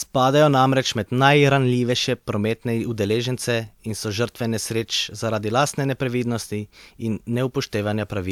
Spadajo namreč med najranljivejše prometne udeležence in so žrtve nesreč zaradi lastne neprevidnosti in neupoštevanja pravil